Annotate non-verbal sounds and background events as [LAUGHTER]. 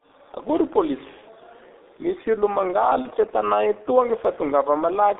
[NOISE] Akory polisy! [NOISE] Misy olo [NOISE] mangalatse [NOISE] atana [NOISE] etoagne [NOISE] fa tongava [NOISE] malaky!